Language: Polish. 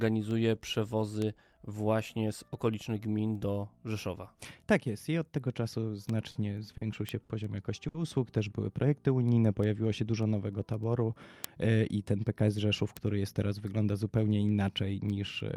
organizuje przewozy właśnie z okolicznych gmin do Rzeszowa. Tak jest i od tego czasu znacznie zwiększył się poziom jakości usług, też były projekty unijne, pojawiło się dużo nowego taboru e, i ten PKS Rzeszów, który jest teraz, wygląda zupełnie inaczej niż